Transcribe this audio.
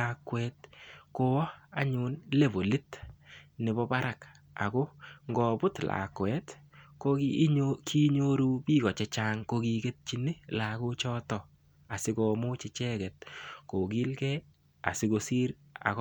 lakwet kowa anyun levalit nepo barak ako ngoput lakwet koginyoru piko chechang' ko kigetchini lagok chotok asikomuch icheket kogilgei asikosir